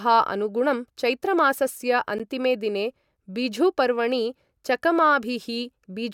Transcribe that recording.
अनुगुणं चैत्रमासस्य अन्तिमे दिने बिझू पर्वणि चकमाभिः